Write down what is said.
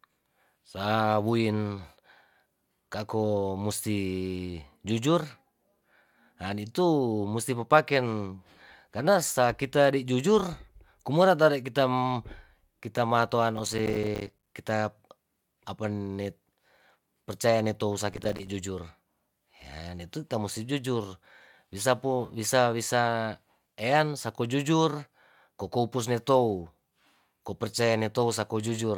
Sauin kako musti jujur, haa itu musti papaken karna sa kita di' jujur kumona tare' kitam kitamo atoan ose kita net percaya netou sa' kitadi jujur. haa netowi' kita musti jujur. wisa po wisa wisa ean sako jujur kokou pus netou ko percaya ne tou sa ko jujur